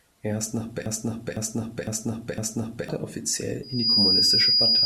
Erst nach Beendigung er offiziell in die Kommunistische Partei